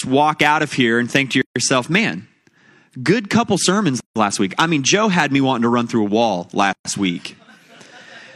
walk out of here and think to yourself, man, good couple sermons last week. I mean, Joe had me wanting to run through a wall last week.